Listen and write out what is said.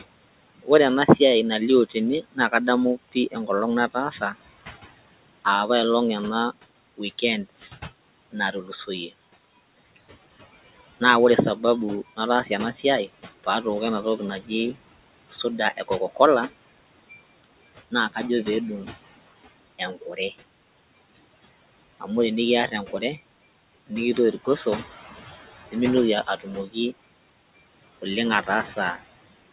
Ore ena siai nalio tene naa kadamu pii enkolong nataasa apailong ena weekend natulusoyie naa ore sababu nataasie ena siai patooko ena toki naji suda e coca cola naa kajo pedung enkure amu tenikiarr enkure nikitoi irgoso nemintoki atumoki oleng ataasa